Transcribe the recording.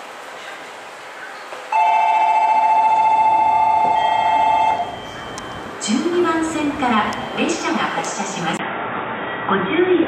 から列車が発車しますご注意